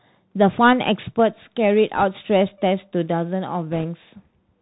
the fund experts carried out stress tests to dozen of banks